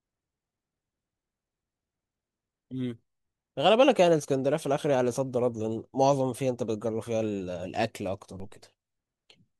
مم. غالبا لك يعني اسكندرية في الاخر يعني صد رد لان معظم فيها انت بتجرب فيها ال- الاكل اكتر وكده